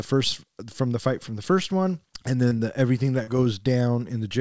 first from the fight from the first one and then the everything that goes down in the